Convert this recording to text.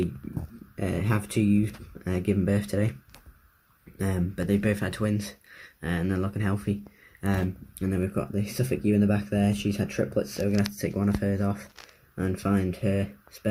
be uh, have two ewes uh, given birth today. Um, but they both had twins, uh, and they're looking healthy. Um, and then we've got the Suffolk ewe in the back there. She's had triplets, so we're gonna have to take one of hers off and find her spare